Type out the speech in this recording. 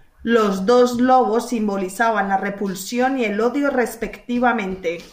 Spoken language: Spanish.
Los dos lobos simbolizaban la "repulsión" y el "odio" respectivamente.